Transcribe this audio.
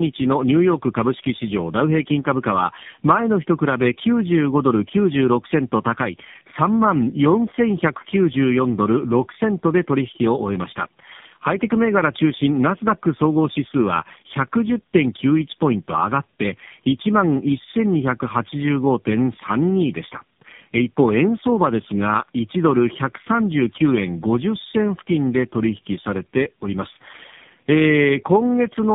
日のニューヨーク株式市場ダウ平均株価は前の日と比べ95ドル96セント高い3万4194ドル6セントで取引を終えましたハイテク銘柄中心ナスダック総合指数は110.91ポイント上がって1万1285.32でした一方、円相場ですが、1ドル139円50銭付近で取引されております。えー、今月